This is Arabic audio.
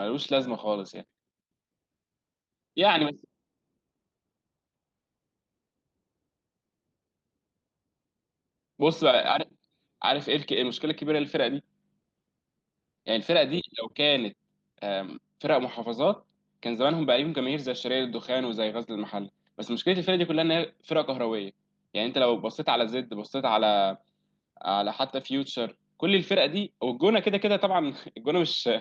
ملوش لازمه خالص يعني يعني بس بص بقى عارف عارف ايه الك- المشكله الكبيره للفرق دي يعني الفرقة دي لو كانت آم، فرق محافظات كان زمانهم بقى ليهم جماهير زي شرقية الدخان وزي غزل المحلة بس مشكلة الفرقة دي كلها إن هي فرقة كهروية يعني أنت لو بصيت على زد بصيت على على حتى فيوتشر كل الفرقة دي والجونة كده كده طبعا الجونة مش